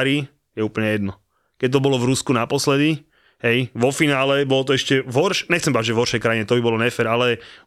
je úplne jedno. Keď to bolo v Rusku naposledy, hej, vo finále bolo to ešte v horš, nechcem bať, že v horšej krajine, to by bolo nefer, ale